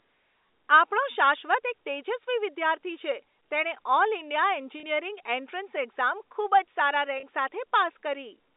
આપણો શાશ્વત એક તેજસ્વી વિદ્યાર્થી છે! તેણે all India engineering entrance exam ખૂબ જ સારા રેન્ક સાથે પાસ કરી.